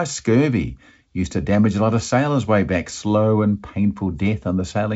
scurvy used to damage a lot of sailors way back. Slow and painful death on the sailing